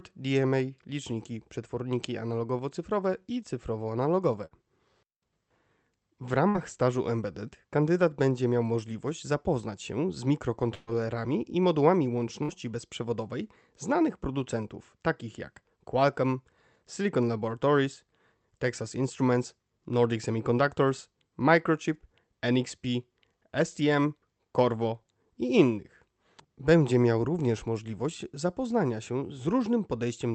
DMA, liczniki, przetworniki analogowo-cyfrowe i cyfrowo-analogowe. W ramach stażu Embedded kandydat będzie miał możliwość zapoznać się z mikrokontrolerami i modułami łączności bezprzewodowej znanych producentów, takich jak Qualcomm, Silicon Laboratories, Texas Instruments, Nordic Semiconductors, Microchip, NXP, STM, Corvo i innych będzie miał również możliwość zapoznania się z różnym podejściem